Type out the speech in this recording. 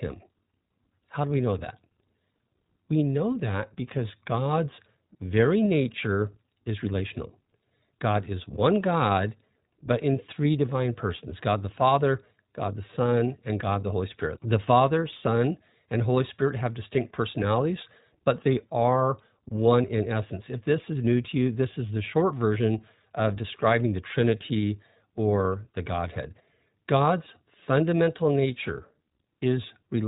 Him. How do we know that? We know that because God's very nature is relational. God is one God, but in three divine persons God the Father, God the Son, and God the Holy Spirit. The Father, Son, and Holy Spirit have distinct personalities, but they are one in essence. If this is new to you, this is the short version of describing the Trinity or the Godhead. God's fundamental nature is